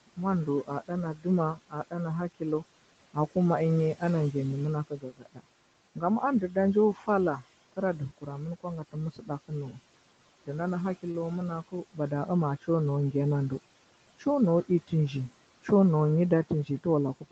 ma ndu a ɗa na ɗana duna hakilu aku mai nyi ana gya nyi menakeu gaga ɗa ngama a nde da njo fala kɚra dehekura men kwa ngalɚ mɚsɗakɚu nɚ wa ndu na na hakilu manakɚu mada aman cho nau chon a choc ho nau ɚtɚ choc ho nau nyiɗa te nji bewa laku pampam